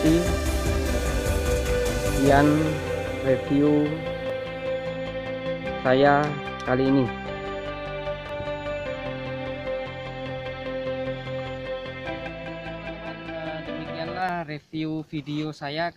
sekian review saya kali ini eh, demikianlah review video saya